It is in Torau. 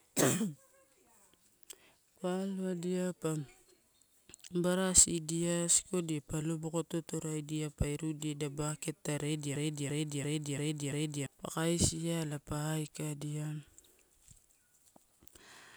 pa aloadia, pa barasidia skikodia a aloboko ato atoradia, pa irudia idai baketeai redi pa kaisiala pa aikadia.